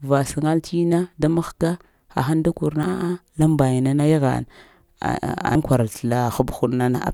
va saŋal tina da mahga hahəŋ da korna a'a laŋmbayina na yagha anaŋ kwaral la həb huɗna